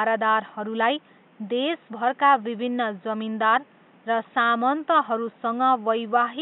भरादारहरूलाई देशभरका विभिन्न जमिन्दार र सामन्तहरूसँग वैवाहिक